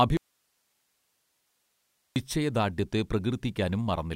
നിശ്ചയദാർഢ്യത്തെ പ്രകീർത്തിക്കാനും മറന്നില്ല